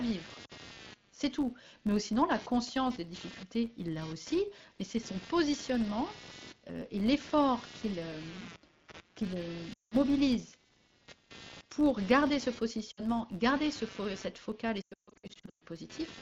vivre. C'est tout. Mais sinon, la conscience des difficultés, il l'a aussi, mais c'est son positionnement et l'effort qu'il mobilise pour garder ce positionnement, garder ce cette focale et ce focus sur du positif